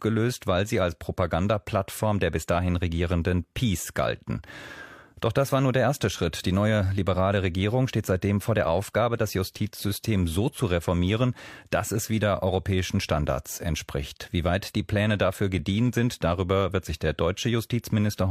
aufgelöst, weil sie als Propagandaplattform der bis dahin regierenden Peace galten. Doch das war nur der erste Schritt. Die neue liberale Regierung steht seitdem vor der Aufgabe, das Justizsystem so zu reformieren, dass es wieder europäischen Standards entspricht. Wie weit die Pläne dafür gedient sind, darüber wird sich der deutsche Justizminister